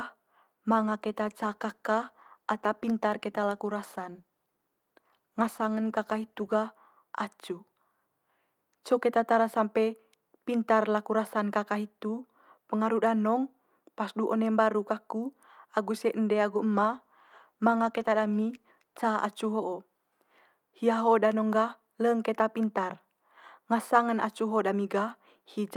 manga keta ca kaka ata pintar keta laku rasa'n. Ngasang en kaka hitu gah acu. Co keta tara sampe pintar keta laku rasa'n kaka hitu, pengaru danong pas du one mbaru kaku agu ise ende agu ema manga keta dami ca acu ho'o. Hia ho danong gah leng keta pintar. Ngasang en acu ho'o dami gah hi